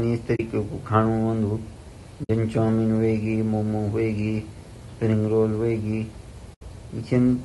व्यंजन छिन जु मते बडोड़ नि औन्दु अर मि बडोड़ चंदू जन मद्रासी, मेते इडली बडोड़ नि मेते